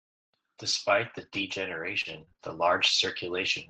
Despite the degeneration, the large circulation